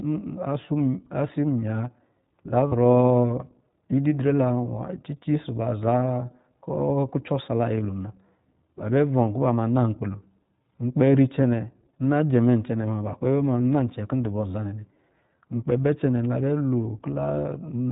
asi miya la zɔrɔ idirɛ la ɔsɔ ba za kɔ̄ kucɔ sala nyɛlo muna bɛ vɔn kɔ̄ ma nan nkpi lo nkpɛ ricɛnɛ nna jɛmɛ cɛnɛ muna ba kpɛ bɛ ma na cɛ kɔ̄ ndɔ̄ nza nnɛ nnɛ, nkpɛ cɛnɛ ha bɛ lo kɔ̄ la